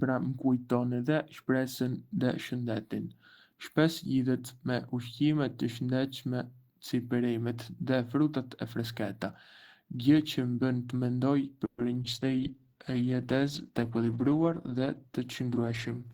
më kujton shpresën dhe shëndetin. Shpesh lidhet me ushqime të shëndetshme si perimet dhe frutat e freskëta, gjë çë më bën të mendoj për një stil jetese të ekuilibruar dhe të çëndrueshëm.